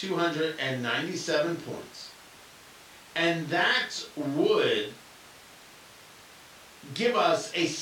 297 points. And that would give us a